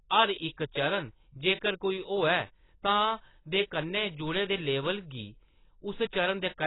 हर इक चरण, जेकर कोई होऐ, तां, दे कन्नै जुड़े दे लेबल गी उस चरण दे